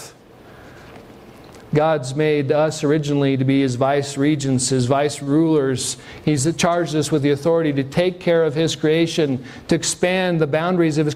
God's made us originally to be his vice regents, his vice rulers. He's charged us with the authority to take care of his creation, to expand the boundaries of his